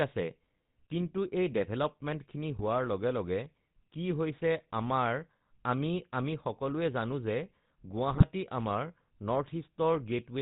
আছে, কিন্তু এই ডেভেলপমেণ্টখিনি হোৱাৰ লগে লগে কি হৈছে আমাৰ আমি আমি সকলোৱে জানোঁ যে গুৱাহাটী আমাৰ নৰ্থ ইষ্টৰ গেটৱে